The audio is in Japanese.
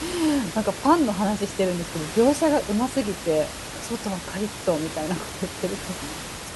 なんかパンの話してるんですけど描写がうますぎてなんか外はカリッとみたいなこと言ってると しか